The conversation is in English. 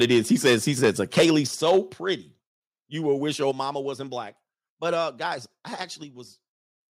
it is. He says, he says, "A Kaylee, so pretty. You will wish your mama wasn't black. But uh, guys, I actually was